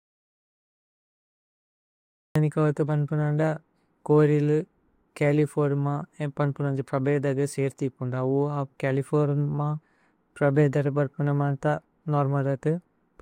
ലില ഹോരോ ലഗ ര പൈക് ദുര। ഭുക കോരി ലില ഹോരോ ലഗ ര പൈക് ദുര രയ ര। പുജ അന്ദല മന്ജി സദന ദുര ഗ